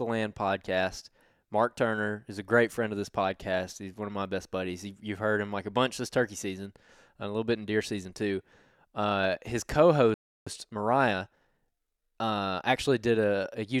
the Land podcast. Mark Turner is a great friend of this podcast. He's one of my best buddies. He, you've heard him like a bunch this turkey season, a little bit in deer season too. Uh, his co-host Mariah uh, actually did a, a,